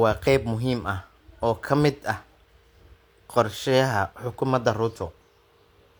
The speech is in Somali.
waa qayb muhiim ah oo ka mid ah qorshaha xukuumadda Ruto.